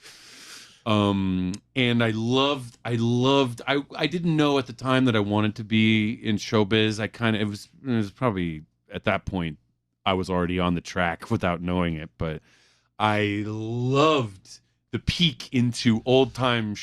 Um and I loved I loved I I didn't know at the time that I wanted to be in showbiz. I kind of it was it was probably at that point I was already on the track without knowing it, but I loved the peek into old time